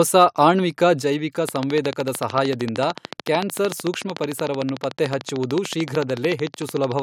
ಹೊಸ ಆಣ್ವಿಕ ಜೈವಿಕ ಸಂವೇದಕದ ಸಹಾಯದಿಂದ ಕ್ಯಾನ್ಸರ್ ಸೂಕ್ಷ್ಮ ಪರಿಸರವನ್ನು ಪತ್ತೆಹಚ್ಚುವುದು ಶೀಘ್ರದಲ್ಲೇ ಹೆಚ್ಚು